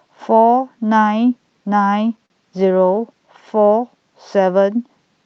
four nine nine Zero four seven